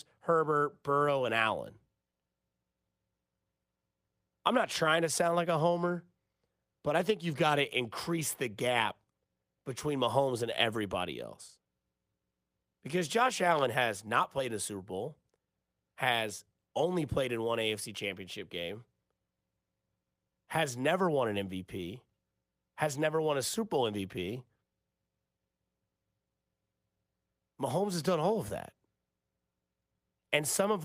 Herbert, Burrow, and Allen. I'm not trying to sound like a homer, but I think you've got to increase the gap between Mahomes and everybody else. Because Josh Allen has not played in a Super Bowl, has only played in one AFC championship game, has never won an MVP, has never won a Super Bowl MVP. Mahomes has done all of that. And some of